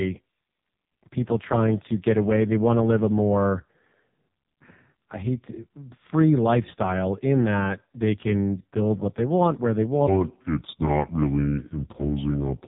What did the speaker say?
people trying to get away, they want to live a more I hate to, free lifestyle in that they can build what they want where they want. It's not really imposing